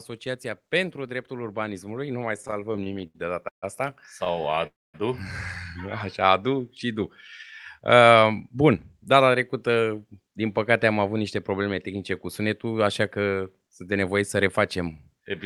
Asociația pentru Dreptul Urbanismului, nu mai salvăm nimic de data asta. Sau ADU. Așa, ADU și DU. Uh, Uh, bun, data trecută, uh, din păcate, am avut niște probleme tehnice cu sunetul, așa că de nevoie să refacem.